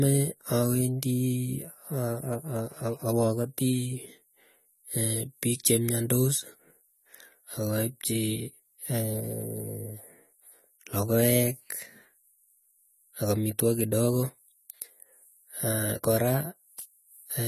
awendi awakoti, piik akaipchii ee, lokoek akamitwok akamitwogik kidogo kora,